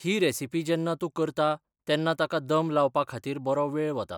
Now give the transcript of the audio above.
ही recipe जेन्ना तूं करता तेन्ना ताका दम लावपा खातीर बरो वेळ वता.